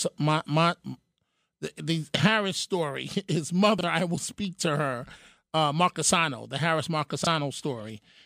Mont the, the, Harris story. His mother, I will speak to her, uh, Marcasano, the Harris Marcasano story.